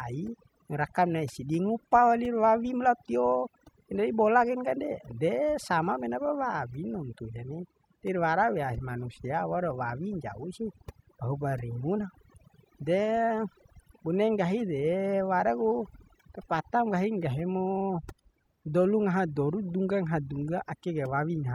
ai rakam nai sidi ngupa walir wawim lao tio ndei bola kain kande de sama memap wawin nuntu sani tirwara weas manusia waur wawi ncau sih pahupar ringu na de bune nggahi de wara ku patam nggahim nggahi mu doulu ngaha dolu dungga ngaha dungga ake ke wawi ngaha